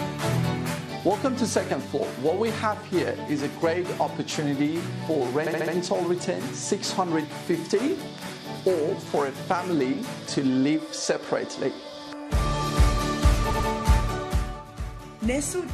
Welcome to second floor. What we have here is a great opportunity for rental return 650 or for a family to live separately. Nestled